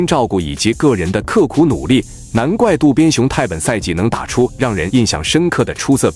照顾以及个人的刻苦努力，难怪渡边雄太本赛季能打出让人印象深刻的出色